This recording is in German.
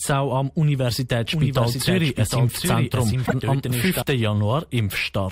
es auch am Universitätsspital Zürich ein Impfzentrum. dann am 5. Januar Impfstart.